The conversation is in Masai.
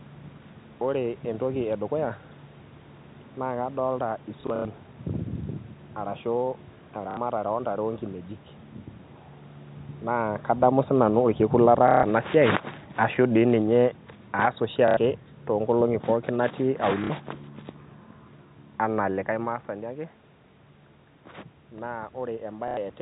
Ore entoki edukuyta naa kadolita iswami arashu teramatare oontare enkinejik naa kadamu sinanu orkekun lataasa ena siai ash doi ninye aas oshiake toonkolong'i pookin natii auluo enaa likai maasani ake naa ore embaye